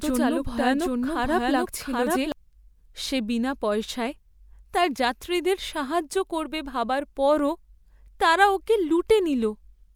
চালকটার জন্য ভয়ানক খারাপ লাগছিল যে, সে বিনা পয়সায় তার যাত্রীদের সাহায্য করবে ভাবার পরও তারা ওকে লুটে নিল!